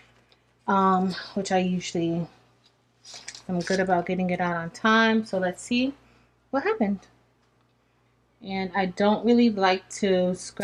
um, which I usually I'm good about getting it out on time. So let's see what happened. And I don't really like to scratch.